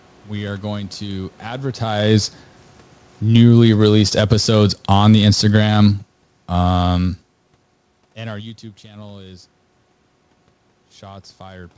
We are going to advertise newly released episodes on the Instagram. Um, and our YouTube channel is Shots Fired